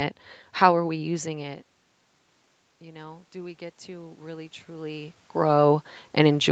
How are we using it? You know, do we get to really truly grow and